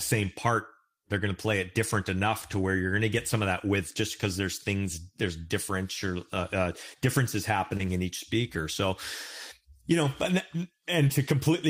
same part, they're going to play it different enough to where you're going to get some of that width just because there's things, there's differential, uh, uh, differences happening in each speaker. So, you know, and, and to completely